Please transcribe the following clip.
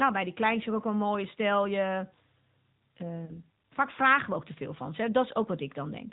nou bij die kleintjes ook een mooie stel je. Ehm, vaak vragen we ook te veel van ze. Dat is ook wat ik dan denk.